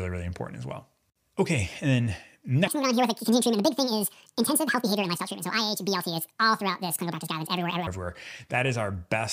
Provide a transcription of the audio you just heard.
really important as well. Okay. And then next moving on here with a continued treatment. The big thing is intensive health behavior and lifestyle treatment. So IH, BLT is all throughout this clinical practice guidelines, everywhere, everywhere, everywhere. That is our best